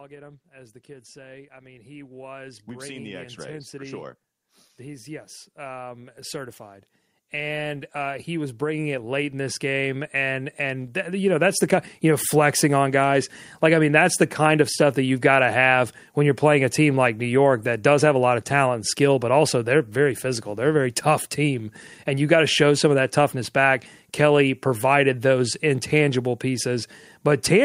in him, as the kids say. I mean, he was. We've seen the, X-rays intensity. for sure. He's yes, um, certified and uh, he was bringing it late in this game, and and th- you know that's the kind you know flexing on guys. Like I mean, that's the kind of stuff that you've got to have when you're playing a team like New York that does have a lot of talent and skill, but also they're very physical. They're a very tough team, and you got to show some of that toughness back. Kelly provided those intangible pieces, but